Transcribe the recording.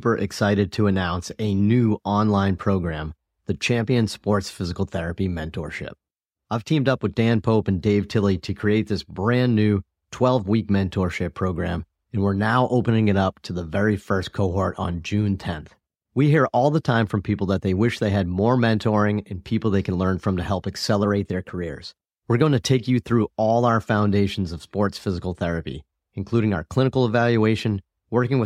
excited to announce a new online program, the Champion Sports Physical Therapy Mentorship. I've teamed up with Dan Pope and Dave Tilley to create this brand new 12 week mentorship program, and we're now opening it up to the very first cohort on June 10th. We hear all the time from people that they wish they had more mentoring and people they can learn from to help accelerate their careers. We're going to take you through all our foundations of sports physical therapy, including our clinical evaluation, working with